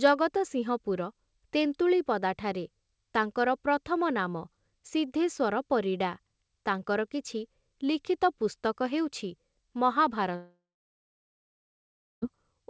ଜଗତସିଂହପୁର ତେନ୍ତୁଳିପଦାଠାରେ । ତାଙ୍କର ପ୍ରଥମ ନାମ ସିଦ୍ଧେଶ୍ୱର ପରିଡ଼ା । ତାଙ୍କର କିଛି ଲିଖିତ ପୁସ୍ତକ ହେଉଛି ମହାଭାରତ,